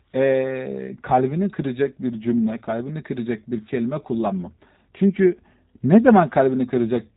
e, kalbini kıracak bir cümle, kalbini kıracak bir kelime kullanmam. Çünkü ne zaman kalbini kıracak